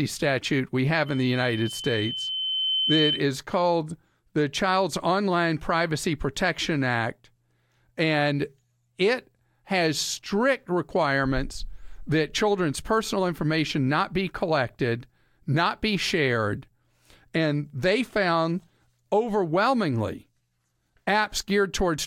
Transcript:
statute we have in the United States that is called the Child's Online Privacy Protection Act. And it has strict requirements that children's personal information not be collected, not be shared. And they found overwhelmingly apps geared towards